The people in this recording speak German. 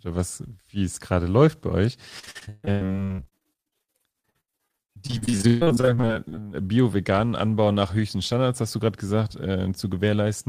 oder was, wie es gerade läuft bei euch. Ähm, die Vision, sag ich mal, bio-veganen Anbau nach höchsten Standards, hast du gerade gesagt, äh, zu gewährleisten.